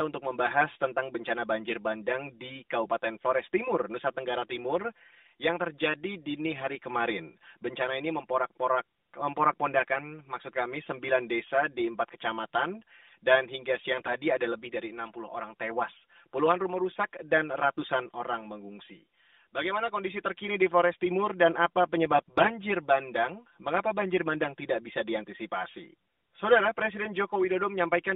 untuk membahas tentang bencana banjir bandang di Kabupaten Flores Timur, Nusa Tenggara Timur yang terjadi dini hari kemarin. Bencana ini memporak-porak memporak-pondakan maksud kami 9 desa di 4 kecamatan dan hingga siang tadi ada lebih dari 60 orang tewas, puluhan rumah rusak dan ratusan orang mengungsi. Bagaimana kondisi terkini di Flores Timur dan apa penyebab banjir bandang? Mengapa banjir bandang tidak bisa diantisipasi? Saudara Presiden Joko Widodo menyampaikan